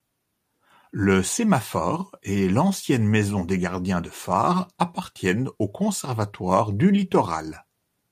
Le sémaphore et l'ancienne maison des gardiens de phare appartiennent au Conservatoire du Littoral.